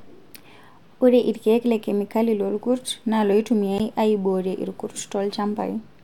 Ore irkiek lekemikali loorkurt naa iloitumiyay aiboorie irkurt tolchambai.